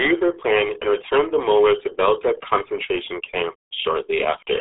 her plan and returned the molar to Belzec concentration camp shortly after.